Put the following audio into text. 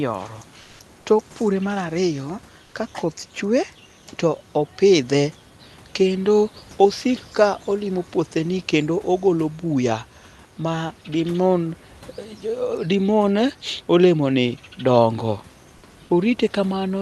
yoro. Tok pure mar ariyo, ka koth chwe to opidhe kendo osiko ka olimo puotheni kendo ogolo buya ma dimon olemoni dongo. Orite kamano